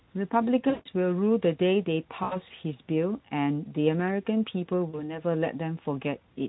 republicans will rue the day they passed this bill and the American people will never let them forget it